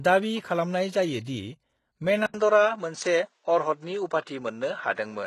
दाबि खालामनाय जायो दि मेनान्डरा मोनसे अर्हतनि उपाधि मोन्नो हादोंमोन।